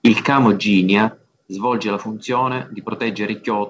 Il Kamo"-jinja" svolge la funzione di proteggere Kyoto